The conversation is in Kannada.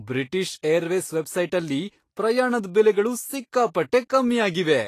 ಬ್ರಿಟಿಷ್ ಏರ್ವೇಸ್ ವೆಬ್ಸೈಟಲ್ಲಿ ಪ್ರಯಾಣದ್ ಬೆಲೆಗಳು ಸಿಕ್ಕಾಪಟ್ಟೆ ಕಮ್ಮಿ ಆಗಿವೆ!